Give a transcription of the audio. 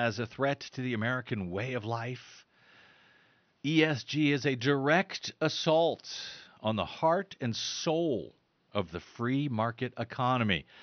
a threat to the American way of life. ESG is a direct assault on the heart and soul of the free market economy